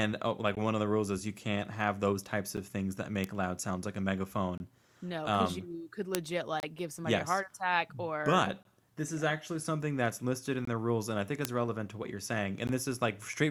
And oh, like one of the rules is you can't have those types of things that make loud sounds, like a megaphone. No, because um, you could legit like give somebody yes. a heart attack or. But this is actually something that's listed in the rules, and I think it's relevant to what you're saying. And this is like straight